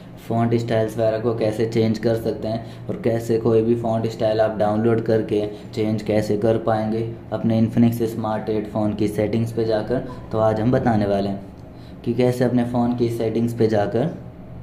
font styles वगैरह को कैसे चेंज कर सकते हैं और कैसे कोई भी फ़ॉन्ट स्टाइल आप डाउनलोड करके चेंज कैसे कर पाएंगे अपने इन्फिनिक्स स्मार्ट एट फ़ोन की सेटिंग्स पे जाकर तो आज हम बताने वाले हैं कि कैसे अपने फ़ोन की सेटिंग्स पे जाकर